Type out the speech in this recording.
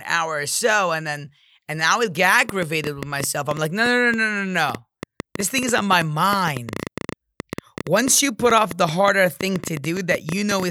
hour or so, and then and I would get aggravated with myself. I'm like, no, no, no, no, no, no. This thing is on my mind. Once you put off the harder thing to do that you know